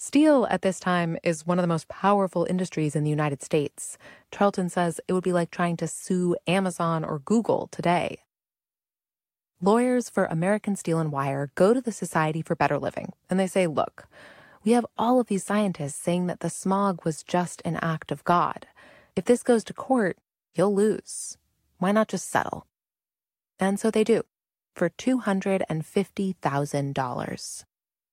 Steel at this time is one of the most powerful industries in the United States. Charlton says it would be like trying to sue Amazon or Google today. Lawyers for American Steel and Wire go to the Society for Better Living and they say, look, we have all of these scientists saying that the smog was just an act of God. If this goes to court, you'll lose. Why not just settle? And so they do for $250,000.